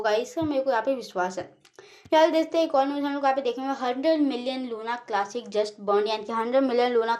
होगा इसका मेरे को यहाँ पे विश्वास है फिलहाल हैं एक और न्यूज़ हम लोग यहाँ पे देखेंगे hundred million Luna Classic just burn यानी कि हंड्रेड मिलियन लूना